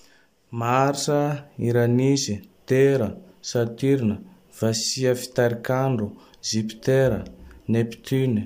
Marsa, Iranisy, Tera, Satirna, Vasia Fitarik'andro, Jipitera, Neptuny,